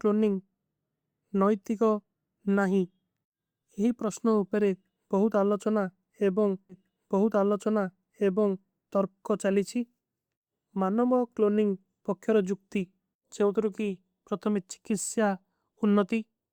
କ୍ଲୋଣିଂଗ ନୌଇଟିକ ନହୀଂ ଯହୀ ପ୍ରସ୍ଣୋଂ ଅପରେ ବହୁତ ଅଲଚନା। ଏବଂଗ ତର୍ପ କୋ ଚାଲୀଚୀ ମାନନମା କ୍ଲୋଣିଂଗ ପକ୍ଯର ଜୁକ୍ତି ଚେଵତରୁକୀ। ପ୍ରତମେଚ୍ଚିକିସ୍ଯା ଉନ୍ନତୀ